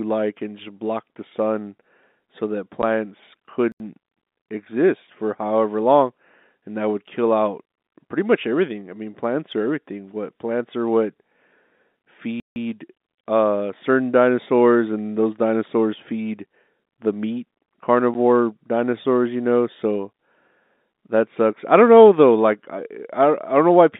like, and just block the sun so that plants couldn't exist for however long. And that would kill out pretty much everything. I mean, plants are everything. What plants are what feed uh, certain dinosaurs, and those dinosaurs feed the meat carnivore dinosaurs, you know? So that sucks. I don't know though. Like I, I, I don't know why